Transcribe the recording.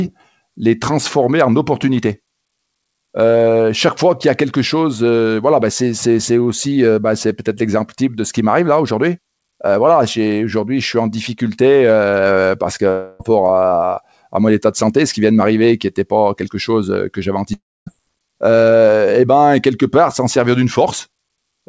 vie, les transformer en opportunités. Euh, chaque fois qu'il y a quelque chose, euh, voilà, bah, c'est aussi, bah, c'est peut-être l'exemple type de ce qui m'arrive là aujourd'hui. voilà, aujourd'hui, je suis en difficulté parce que rapport à, mon état de santé, ce qui vient de m'arriver, qui n'était pas quelque chose que j'avais anticipé, hein, eh ben quelque part, s'en servir d'une force,